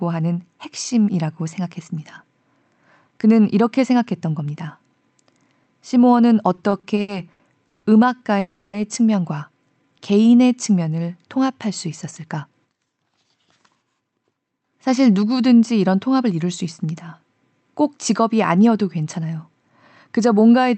하는 핵심이라고 생각했습니다. 그는 이렇게 생각했던 겁니다. 시모어는 어떻게 음악가의 측면과 개인의 측면을 통합할 수 있었을까? 사실 누구든지 이런 통합을 이룰 수 있습니다. 꼭 직업이 아니어도 괜찮아요. 그저 뭔가에